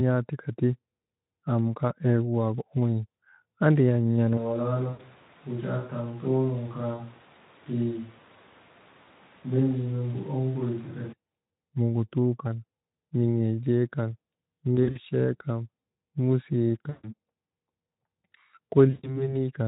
win̰aa tikati am kaa eyek waagu aŋan̰i. Andriyan n̰an walaanu wujaa, wujaa taŋ tuunun kaa keyi meniiuŋgu owŋoy tikati muŋutuu kan miŋeejee kan, mirchee kan musii kolii menii kan